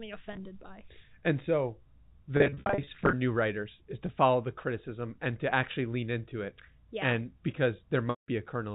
offended by. And so, the advice for new writers is to follow the criticism and to actually lean into it. Yeah. And because there might be a kernel